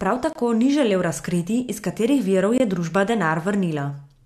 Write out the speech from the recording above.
Prav tako ni želel razkriti, iz katerih virov je družba denar vrnila.